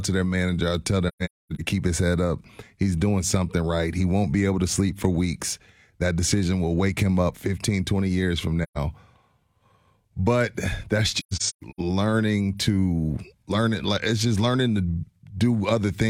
to their manager. I tell their manager to keep his head up. He's doing something right. He won't be able to sleep for weeks. That decision will wake him up 15, 20 years from now. But that's just learning to learn it. Like it's just learning to do other things